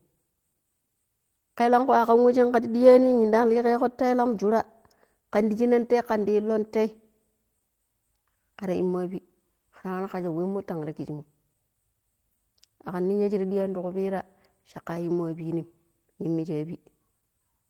keelanku akan we shinkkr diiyanin yinɗan liikeko ta yalam jura kandi shinan tei kandi iloon tai kar yiimo yabi kar kabbani kassa wemno tan ra kiijimo akam ninya shira diyani ti ku pira sha ka yiinmo yaɓɓim yiimiji yabbi.